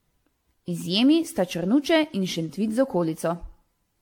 Izjemi sta Črnuče in Šentvid z okolico.